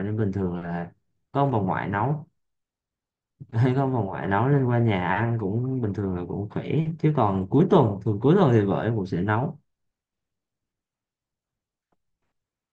nên bình thường là có ông bà ngoại nấu có ông bà ngoại nấu nên qua nhà ăn cũng bình thường là cũng khỏe chứ còn cuối tuần thường cuối tuần thì vợ em cũng sẽ nấu